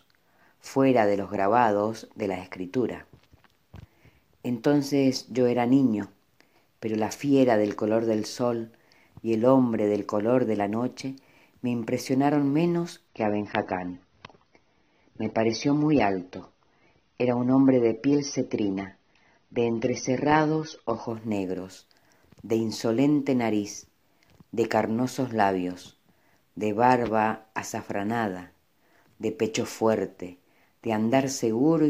fuera de los grabados de la escritura. Entonces yo era niño, pero la fiera del color del sol y el hombre del color de la noche me impresionaron menos que a Me pareció muy alto, era un hombre de piel cetrina, de entrecerrados ojos negros, de insolente nariz, de carnosos labios, de barba azafranada, de pecho fuerte, de andar seguro